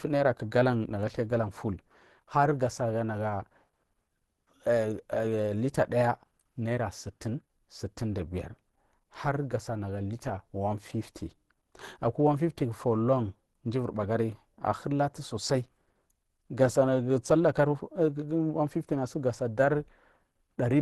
naira ku galan nagu athai galanful kuku gasanaga liter daya harganana liter naira seten seten da biyar harga sana liter one fifty har long mji ivir bu agari latu sosai gasana tsal lakari one fifty na tsu gadari dari